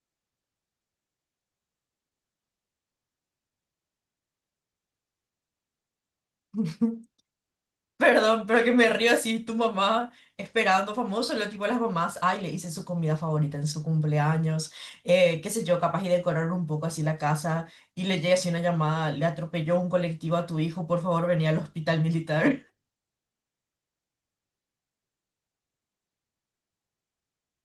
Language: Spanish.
Perdón, pero que me río así, tu mamá esperando famoso, lo tipo las mamás, ay, le hice su comida favorita en su cumpleaños, eh, qué sé yo, capaz y decorar un poco así la casa y le llega así una llamada, le atropelló un colectivo a tu hijo, por favor, venía al hospital militar.